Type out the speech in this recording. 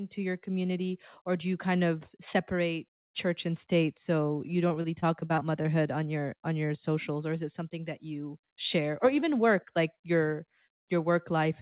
into your community or do you kind of separate church and state so you don't really talk about motherhood on your on your socials or is it something that you share or even work like your your work life